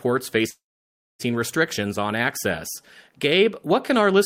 airports facing restrictions on access. Gabe, what can our